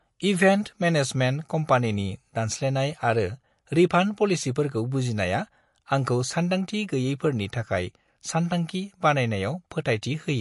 Event management कम्पानिनि दानस्लायनाय आरो रिफान्ड पलिसिफोरखौ बुजिनाया आंखौ सानदांथि गैयैफोरनि थाखाय सानथांखि बानायनायाव फोथायथि होयो।